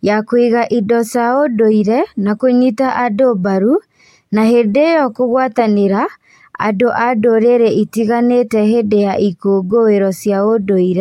ya kũiga indo cia ũndũire na kũnyita andũ mbaru, na hĩndĩ ĩyo kũgwatanĩra, andũ a ndũrĩrĩ itiganĩte hĩndĩ ya ikũngũiro cia ũndũire,